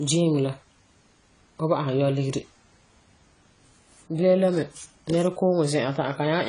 gym la fu wan ba'am yɔ ligeri. Bilam la me, nɛrekuuŋɔ zi'an, fu ta'am kan nyaŋɛ